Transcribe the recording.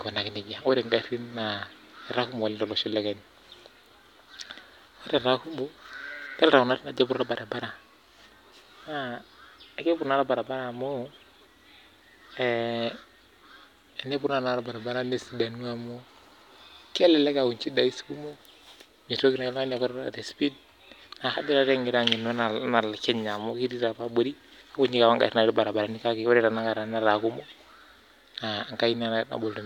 nejia ore naa idoolta ajo iputa orbaribara amu kikiti netaa kumook inkarin torbaribara negira sii aayau incchidai kumook enaa